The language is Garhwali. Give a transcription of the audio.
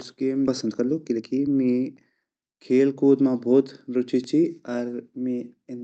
गेम पसंद करलु किलेकी मेरी खील कूद मा भोत रूचि ची अर मेरु